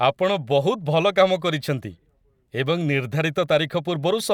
ଆପଣ ବହୁତ ଭଲ କାମ କରିଛନ୍ତି ଏବଂ ନିର୍ଦ୍ଧାରିତ ତାରିଖ ପୂର୍ବରୁ